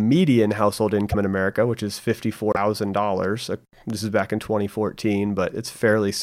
median household income in America, which is $54,000, uh, this is back in 2014, but it's fairly